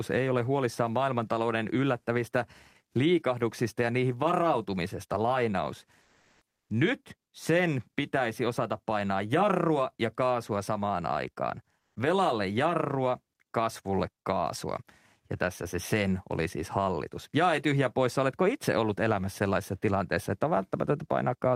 ei ole huolissaan maailmantalouden yllättävistä liikahduksista ja niihin varautumisesta, lainaus. Nyt sen pitäisi osata painaa jarrua ja kaasua samaan aikaan – velalle jarrua, kasvulle kaasua. Ja tässä se sen oli siis hallitus. Ja ei tyhjä poissa, oletko itse ollut elämässä sellaisessa tilanteessa, että on välttämätöntä painaa